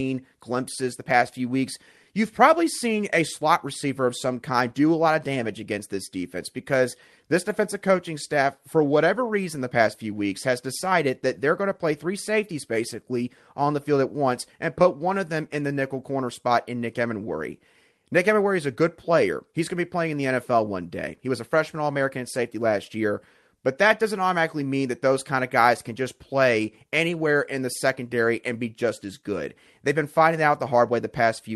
glimpses the past few weeks, You've probably seen a slot receiver of some kind do a lot of damage against this defense because this defensive coaching staff, for whatever reason, the past few weeks has decided that they're going to play three safeties basically on the field at once and put one of them in the nickel corner spot in Nick Emmanwori. Nick Emmanwori is a good player. He's going to be playing in the NFL one day. He was a freshman All American safety last year. But that doesn't automatically mean that those kind of guys can just play anywhere in the secondary and be just as good. They've been finding out the hard way the past few